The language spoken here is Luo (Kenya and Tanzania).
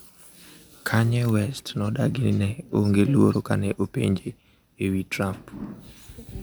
Kanye West nodagi ni ne onge luoro kane openje ewi Trump